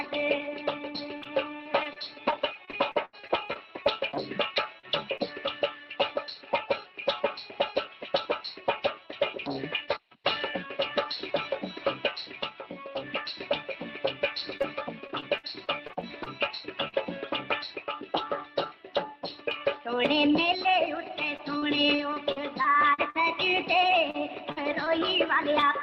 थोड़े मेले उठे थोड़े उपकार सकते रोही वाले